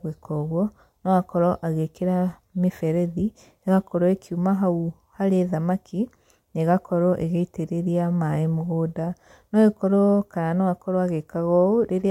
gwĩka ũguo, no akorwo agĩkĩra mĩberethi, ĩgakorwo ĩkiuma hau harĩ thamaki, na ĩgakorwo ĩgĩitĩrĩria maaĩ mũgũnda. No ĩkorwo kana no akorwo agĩkaga ũũ, rĩrĩa